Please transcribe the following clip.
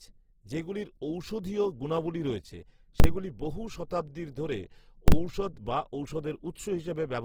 যেগুলির ঔষধিয় গুনাবলি রয়েছে, সেগুলি বহু শতাব্দীর ধরেঔষধ বা ঔষধের উৎস হিসেবে